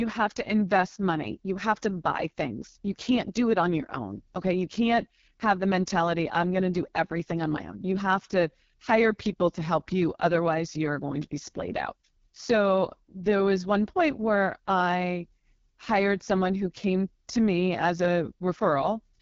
you have to invest money. You have to buy things. You can't do it on your own. Okay. You can't have the mentality, I'm going to do everything on my own. You have to hire people to help you. Otherwise, you're going to be splayed out. So there was one point where I hired someone who came to me as a referral.